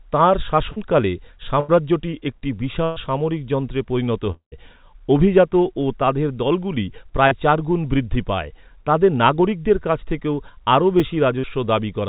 তাঁর শাসনকালে, সাম্রাজ্যটি একটি বিশাল সামরিক যন্ত্রে পরিণত অভিজাত ও তাদের দলগুলি প্রায় চারগুণ বৃদ্ধি পায়। তাদের নাগরিকদের কাছ থেকেও আরও বেশি রাজস্ব দাবি করা